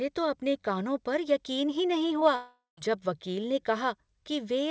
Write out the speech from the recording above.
तो अपने कानों पर यकीन ही नहीं हुआ, जब वकील ने कहा कि वे